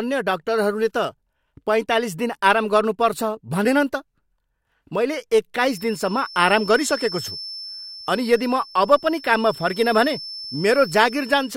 अन्य डाक्टरहरूले त पैँतालिस दिन आराम गर्नुपर्छ भनेनन् त! मैले एक्काइस दिनसम्म आराम गरिसकेको छु अनि यदि म अब पनि काममा फर्किनँ भने मेरो जागिर जान्छ।